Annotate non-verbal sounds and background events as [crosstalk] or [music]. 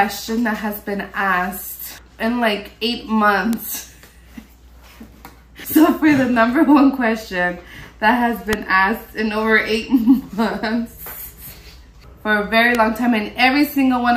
question that has been asked in like eight months. [laughs] so for the number one question that has been asked in over eight [laughs] months for a very long time in every single one